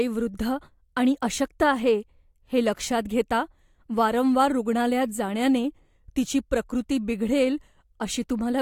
वृद्ध आणि अशक्त आहे हे लक्षात घेता, वारंवार रुग्णालयात जाण्याने तिची प्रकृती बिघडेल अशी तुम्हाला